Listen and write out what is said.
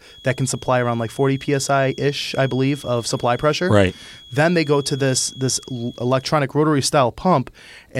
that can supply around like 40 psi ish I believe of supply pressure. Right. Then they go to this this electronic rotary style pump